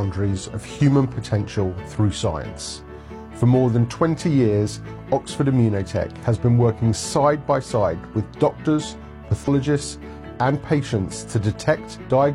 boundaries of human potential through science. For more than 20 years, Oxford Immunotec has been working side by side with doctors, pathologists, and patients to detect,